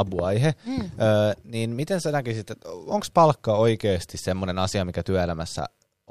tabuaihe, mm. öö, niin miten sä näkisit, että onko palkka oikeasti semmoinen asia, mikä työelämässä